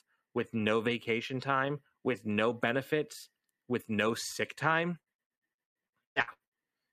with no vacation time, with no benefits, with no sick time? Yeah,